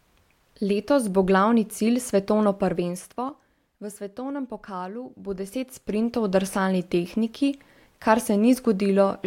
Letos bo glavni cilj svetovno prvenstvo, v svetovnem pokalu bo deset sprintov drsalni tehniki, kar se ni zgodilo